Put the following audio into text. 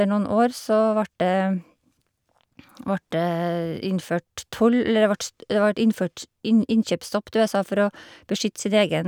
noen år så vart det vart det innført toll, eller det vart det vart innført inn innkjøpsstopp til USA for å beskytte sitt egen